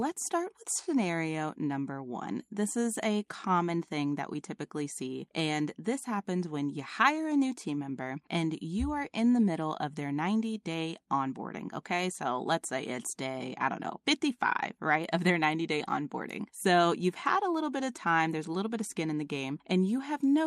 let's start with scenario number one. This is a common thing that we typically see, and this happens when you hire a new team member and you are in the middle of their 90 day onboarding. Okay, so let's say it's day, I don't know. 55, right, of their 90 day onboarding. So you've had a little bit of time, there's a little bit of skin in the game, and you have